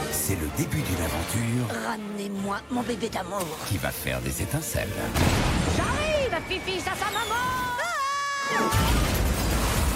C'est le début d'une aventure. Ramenez-moi mon bébé d'amour. Qui va faire des étincelles. J'arrive, Fifi, ça sa maman